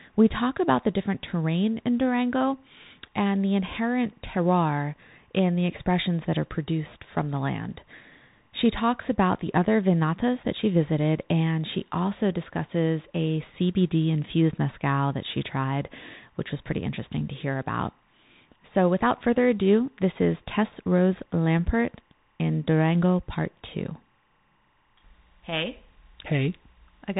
we talk about the different terrain in Durango and the inherent terroir in the expressions that are produced from the land. She talks about the other vinatas that she visited, and she also discusses a CBD infused mezcal that she tried, which was pretty interesting to hear about. So, without further ado, this is Tess Rose Lampert in Durango Part 2. Hey. Hey.